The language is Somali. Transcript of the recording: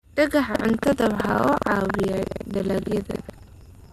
Dhagaxa cuntadu waxa uu caawiyaa dalagyada.